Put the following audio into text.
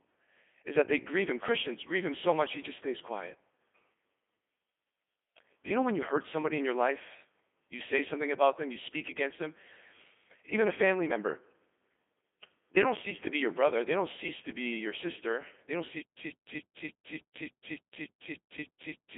is that they grieve him. Christians grieve him so much he just stays quiet. Do you know when you hurt somebody in your life, you say something about them, you speak against them, even a family member. They don't cease to be your brother, they don't cease to be your sister, they don't cease